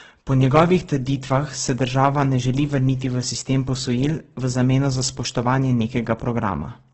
Po njegovih trditvah se država ne želi vrniti v sistem posojil v zameno za spoštovanje nekega programa.